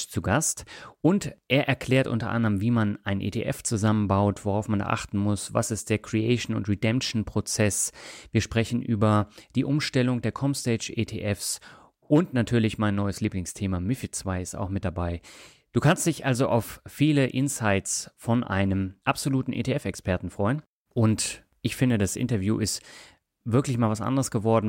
zu Gast und er erklärt unter anderem, wie man ein ETF zusammenbaut, worauf man achten muss, was ist der Creation und Redemption Prozess. Wir sprechen über die Umstellung der Comstage ETFs und natürlich mein neues Lieblingsthema MIFID 2 ist auch mit dabei. Du kannst dich also auf viele Insights von einem absoluten ETF-Experten freuen. Und ich finde, das Interview ist wirklich mal was anderes geworden,